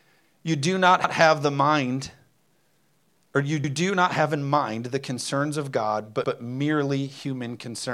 You do not have the mind, or you do not have in mind the concerns of God, but merely human